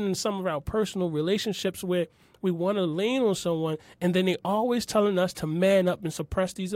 in some of our personal relationships where we want to lean on someone, and then they always telling us to man up and suppress these